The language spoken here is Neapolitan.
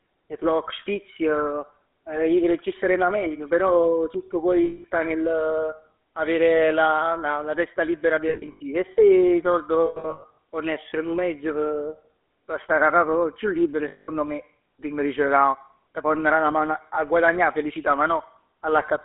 lo sfizio 'e vivere chiù serenamente. Però tu poi stai, avere la, la, la testa libera dai pensieri. E se 'e sord ponn essere nu mezz p' p' sta cu 'a cap nu poc chiù libera sicond me, putimm dicere ca ponn da 'na mano a guadagnà 'a felicità, ma non a 'llà accattà.